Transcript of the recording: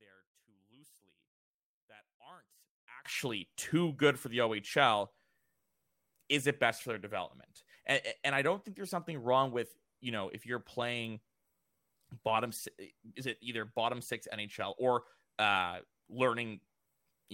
there too loosely that aren't actually too good for the OHL, is it best for their development? And, and I don't think there's something wrong with, you know, if you're playing bottom, is it either bottom six NHL or uh, learning, you